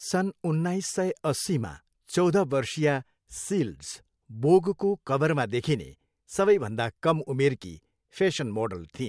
सन् उन्नाइस सय अस्सीमा, चौध वर्षीया सिल्ड्स वोगको कभरमा देखिने सबैभन्दा कम उमेरकी फेसन मोडल थिइन्।